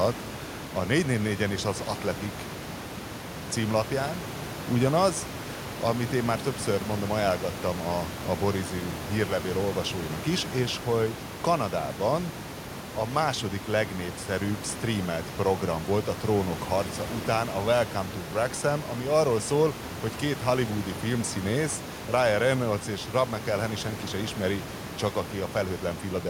a 444-en is az Atletik címlapján. Ugyanaz, amit én már többször mondom, ajánlgattam a, a Borizű hírlevél olvasóinak is, és hogy Kanadában a második legnépszerűbb streamelt program volt a Trónok harca után, a Welcome to Wrexham, ami arról szól, hogy két hollywoodi filmszínész, Ryan Reynolds és Rob McElhenney senki se ismeri, csak aki a felhőtlen